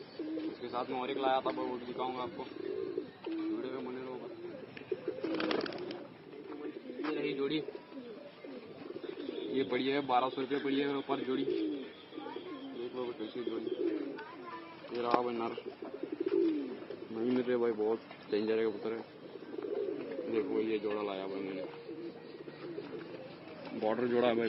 उसके साथ में और एक लाया था वो दिखाऊंगा आपको वीडियो में बने रहो ये रही जोड़ी ये पड़ी है बारह सौ रुपये पड़ी है पर जोड़ी देख लो कैसी जोड़ी ये रहा भाई बनारस नहीं मिल रहे भाई बहुत डेंजर है कबूतर है देखो ये जोड़ा लाया भाई मैंने बॉर्डर जोड़ा है भाई